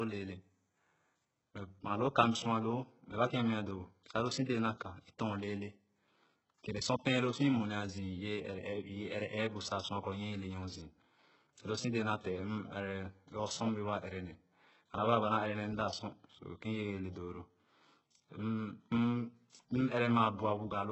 leelee me kuma loo ka m sua loo egereba kèn a meah doo sa lu si dee na ka sa i torn leele kere sor tèn loo sor imue nia zia iyee ere ee iyee ere eebu sa sua kor oyie i le nor zii me loo si dee nate m ere lorgor sor mbee wa ere nee abara ba naa ere nee mda sor so kèn i bee le doo lom mm ere ma bua-wuga lo